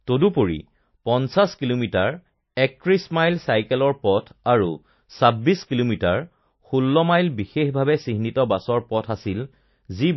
তদুপৰি, ৫০ kilometre (৩১ mile) চাইকেলৰ পথ আৰু ২৬ কিলোমিটাৰ (১৬ মাইল) বিশেষভাৱে চিহ্নিত বাছৰ পথ আছিল